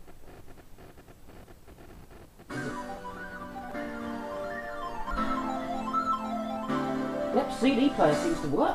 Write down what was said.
Yep, CD player seems to work.